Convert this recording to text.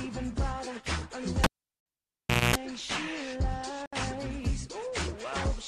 thing she likes Ooh, I hope